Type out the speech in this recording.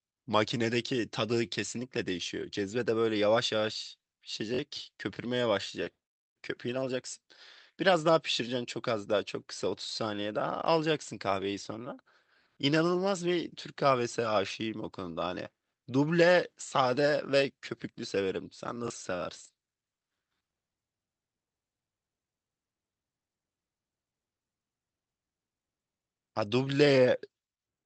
Makinedeki tadı kesinlikle değişiyor. Cezve de böyle yavaş yavaş pişecek, köpürmeye başlayacak. Köpüğünü alacaksın. Biraz daha pişireceksin çok az daha çok kısa 30 saniye daha alacaksın kahveyi sonra. İnanılmaz bir Türk kahvesi aşığıyım o konuda hani. Duble, sade ve köpüklü severim. Sen nasıl seversin? Ha dubleye,